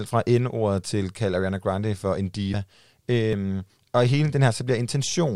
fra N-ordet til kald Ariana Grande for en diva. Øhm, og hele den her, så bliver intention